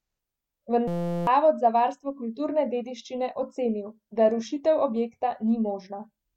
Vendar zavod za varstvo kulturne dediščine ocenil, da rušitev objekta ni možna.